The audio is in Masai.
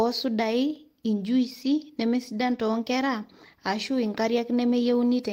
oosudai, injuisy nemesedan toonkera aashu inkariak nemeyieuni